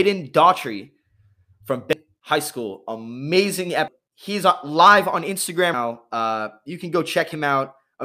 Jaden Daughtry from High School. Amazing He's live on Instagram now. Uh, you can go check him out.